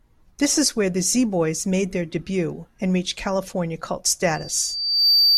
This is where the Z-Boys made their debut and reached California cult status.